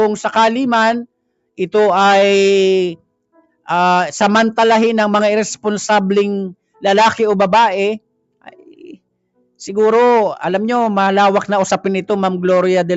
sakali man ito ay uh, samantalahin ng mga irresponsibleng lalaki o babae, ay, siguro, alam nyo, malawak na usapin ito, Ma'am Gloria de